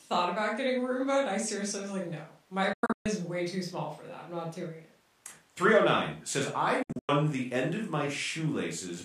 thought about getting a Roomba, and I seriously was like, no, my apartment is way too small for that. I'm not doing it. 309 says, I run the end of my shoelaces